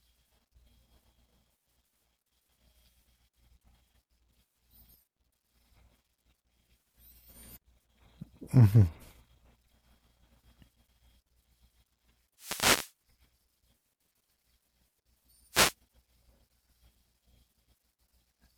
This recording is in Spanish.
ujú.